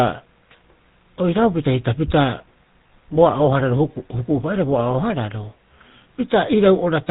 o iraupita hita pita boa'oo- hararo huku, huku'opa aira boa'oo- hararo opita irau ora